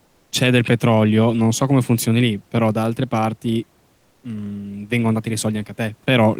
c'è del petrolio, non so come funzioni lì, però da altre parti mh, mm, vengono dati dei soldi anche a te. Però